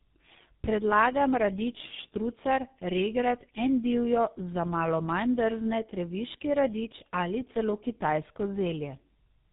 Predlagam radič štrucar, regrat, endivijo, za malo manj drzne treviški radič ali celo kitajsko zelje.